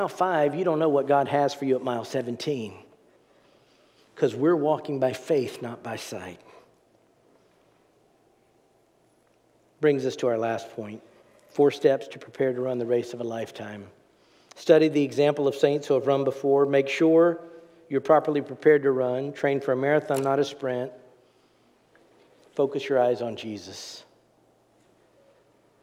five, you don't know what God has for you at mile 17. Because we're walking by faith, not by sight. Brings us to our last point four steps to prepare to run the race of a lifetime. Study the example of saints who have run before. Make sure you're properly prepared to run. Train for a marathon, not a sprint. Focus your eyes on Jesus.